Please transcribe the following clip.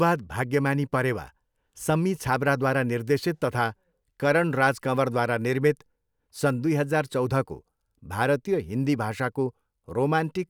अनुवाद भाग्यमानी परेवा, सम्मी छाबराद्वारा निर्देशित तथा करण राज कँवरद्वारा निर्मित सन् दुई हजार चौधको भारतीय हिन्दी भाषाको रोमान्टिक